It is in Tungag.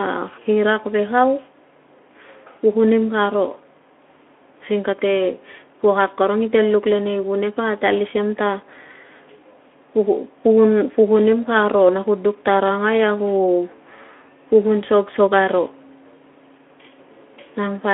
kirak ve kau pukun nim ka rosing kate pok a koron ite luk lenei vunep na kate alis i am ta pukunim karo na kuduk tarangai a ku pukun sogsogaro nang